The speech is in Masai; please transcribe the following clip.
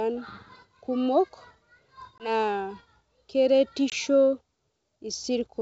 kumok naa keretisho irsikon